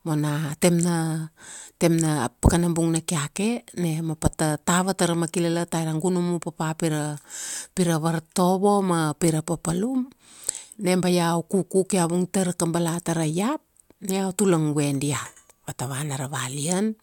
ma ona a tem na, tam na pakana bung na keake, na ma pata tava tara makilalat aira gunumu papa pira, pira vartovo ma pira papalum, na ba iau kukuk iau vung tar ra kabala tara iap, na iau tulangvue diat. Avata vana ra valian,